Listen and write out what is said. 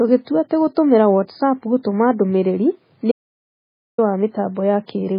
Tũgĩtua atĩ gũtũmĩra WhatsApp gũtũma ndũmĩrĩri nĩ wa mĩtambo ya kĩĩrĩu.